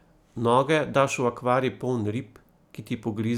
Noge daš v akvarij poln rib, ki ti pogrizejo